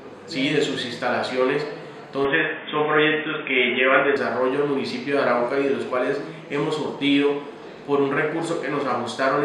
¿sí? de sus instalaciones. Entonces son proyectos que llevan desarrollo el municipio de Arauca y de los cuales hemos surtido... por un recurso que nos ajustaron